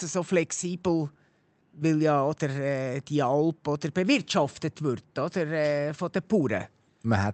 so flexibel, weil ja oder, äh, die Alp oder bewirtschaftet wird oder, äh, von den Bauern. Man hätte